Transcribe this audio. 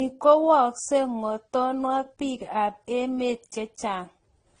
Ni kwookse ngothonwa biik ap emeet chechaang'.